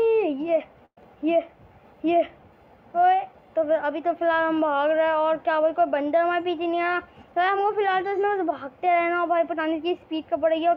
ये ये ये ओए तो फिर अभी तो फिलहाल हम भाग रहे हैं और क्या भाई कोई बंदर हमारे पीछे नहीं आया तो हमको फिलहाल तो इसमें तो भागते रहना भाई पता नहीं की स्पीड कब पड़ेगी और